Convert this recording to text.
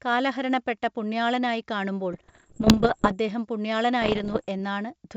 കാലഹരണപ്പെട്ട പുണ്യാളനായി കാണുമ്പോൾ മുമ്പ് അദ്ദേഹം പുണ്യാളനായിരുന്നു എന്നാണ്